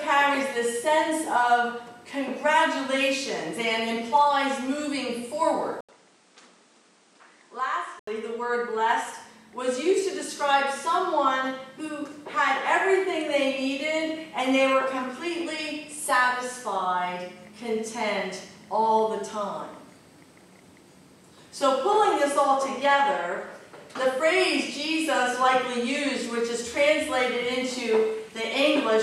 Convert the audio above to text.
carries the sense of congratulations and implies moving forward. Lastly, the word blessed was used to describe someone who had everything they needed and they were completely satisfied, content all the time. So pulling this all together, the phrase Jesus likely used, which is translated into the English